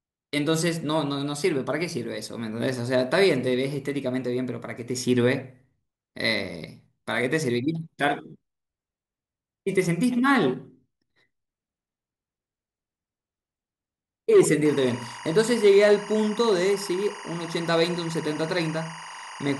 entonces, no, no, no sirve. ¿Para qué sirve eso? ¿Me entendés? O sea, está bien, te ves estéticamente bien, pero ¿para qué te sirve? Eh, ¿para qué te serviría estar? Si te sentís mal. Y sentirte bien. Entonces llegué al punto de, sí, un ochenta veinte un setenta treinta Me